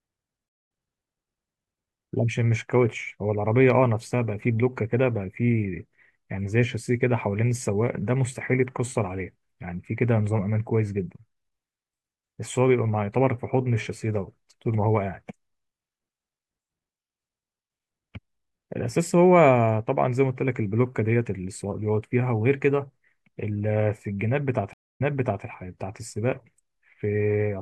لا مش مش كاوتش هو العربية اه نفسها بقى فيه بلوكة كده بقى فيه يعني زي شاسيه كده حوالين السواق ده مستحيل يتكسر عليه يعني في كده نظام امان كويس جدا بس هو بيبقى مع- يعتبر في حضن الشاسيه دوت طول ما هو قاعد الاساس هو طبعا زي ما قلت لك البلوكه ديت اللي السواق بيقعد فيها وغير كده ال- آه، في الجناب بتاعه الحياه بتاعه السباق في